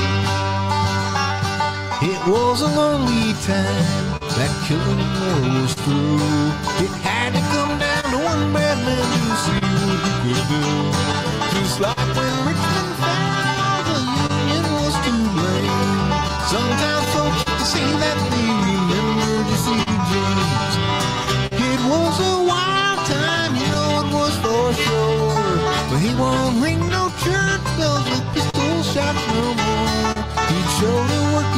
It was a lonely time that killing war was through. It had to come down to one bad man to see what he could do. Just like when Richmond fell, the Union was to blame. Sometimes folks to see that they remember Jesse James. It was a wild time, you know it was for sure. But he won't ring no church bells with pistol shots no more. He showed a